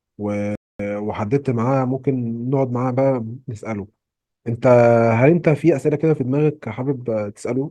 و- وحددت معاه ممكن نقعد معاه بقى نسأله انت هل انت في أسئلة كده في دماغك حابب آه، تسأله